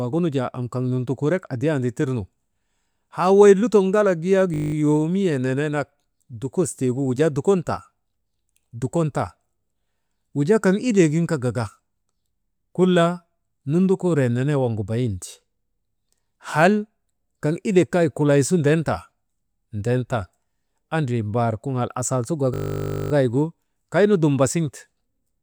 Waagunu jaa am kaŋ nundukuurek adiyaandi tirnu haa way lutok ŋalak yak yoomiyee nenee nak dukos tii gu wujaa dukon taa, dukon tan. Wujaa kaŋ ileegin kaa gaga kula nundukuuree nenee waŋgu bayindi hal kaŋ ilek kaa kulaysu ndintaa, ndintaan andrii mbaar, kuŋaal, asaalsu gagaynu kaynu dum mbasiŋ te